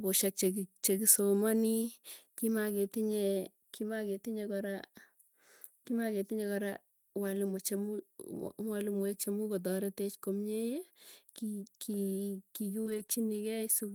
kitabusyek, cheki chekisomanii. Kimaketinye kimaketinye kora kimaketinye kora, walimu chumuuc mwalimoek chemuuch kotoretech komiei, ki kii kikiwechinikei